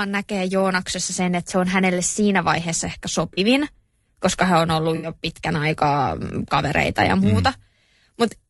vaan näkee Joonaksessa sen, että se on hänelle siinä vaiheessa ehkä sopivin, koska he on ollut jo pitkän aikaa kavereita ja mm. muuta. Mm. Mutta